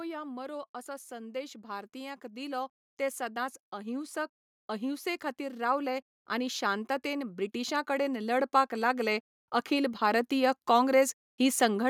या मरो असो संदेश भारतीयांक दिलो ते सदांच अहिंसक अहिंसे खातीर रावले आनी शांततेन ब्रिटिशां कडेन लडपाक लागले अखिल भारतीय काँग्रेस ही संघटना